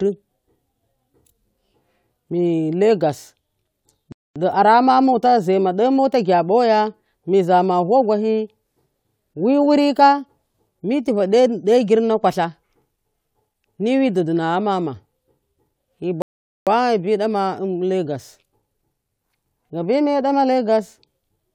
lagas di arama mota duzema ɗe mota gyaɓoya mi zima vuwa gwahi wi wuriku mitiva ɗe girna kwala niwi didina a yama mu dama mibama mida ma lagos dage miye ɗama lagos